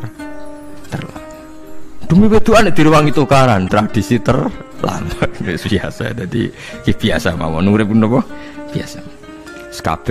terlama demi wedoan di ruang itu karan tradisi terlama biasa jadi biasa mawon urip napa biasa sekabeh